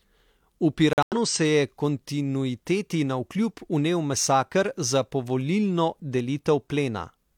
V Piranu se je kontinuiteti navkljub vnel masaker za povolilno delitev plena.